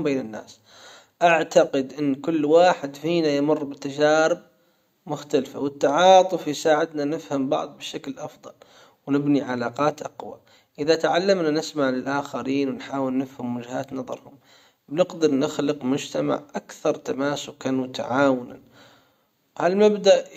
بين الناس اعتقد ان كل واحد فينا يمر بتجارب مختلفة والتعاطف يساعدنا نفهم بعض بشكل أفضل ونبني علاقات أقوى إذا تعلمنا نسمع للآخرين ونحاول نفهم وجهات نظرهم بنقدر نخلق مجتمع أكثر تماسكًا وتعاونًا هالمبدأ